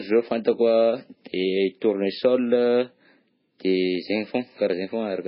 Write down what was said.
zao fantako an, de tournesol an de zegny foagna, karaha zegny foagna araka